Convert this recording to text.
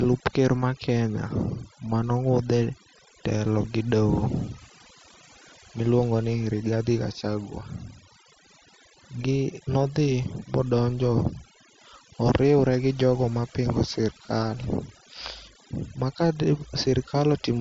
jalup ker ma Kenya manong'udhe telo gi doho miluongoni Rigadhi Gachagua. Nodhi bodonjo, oriure gi jogo mapingo sirkal ma kade sirkal otimo